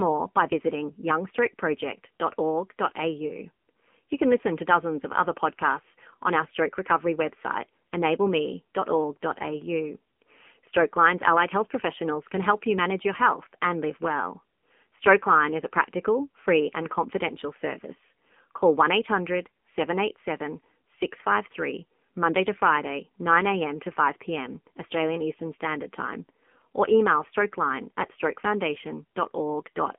more by visiting youngstrokeproject.org.au. You can listen to dozens of other podcasts on our stroke recovery website, enableme.org.au. Strokeline's allied health professionals can help you manage your health and live well. Strokeline is a practical, free, and confidential service. Call 1800 787 653 Monday to Friday, 9am to 5pm, Australian Eastern Standard Time or email strokeline at strokefoundation.org.au.